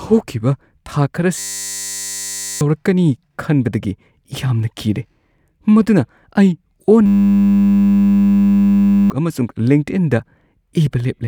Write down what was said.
ꯍꯧꯈꯤꯕ ꯊꯥ ꯈꯔꯁꯤꯗ ꯇꯧꯔꯛꯀꯅꯤ ꯈꯟꯕꯗꯒꯤ ꯌꯥꯝꯅ ꯀꯤꯔꯦ ꯃꯗꯨꯅ ꯑꯩ ꯑꯃꯁꯨꯡ ꯂꯤꯡꯛꯏꯟꯗ ꯏꯕ ꯂꯦꯞꯂꯦ